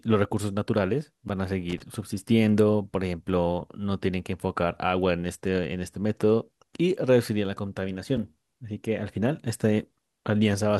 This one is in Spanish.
los recursos naturales van a seguir subsistiendo, por ejemplo, no tienen que enfocar agua en este, en este método y reduciría la contaminación. Así que al final esta alianza va a